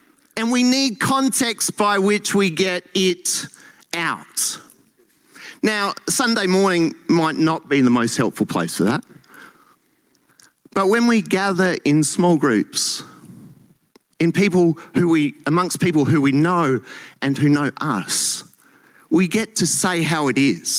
and we need context by which we get it out. Now, Sunday morning might not be the most helpful place for that. But when we gather in small groups, in people who we, amongst people who we know and who know us, we get to say how it is.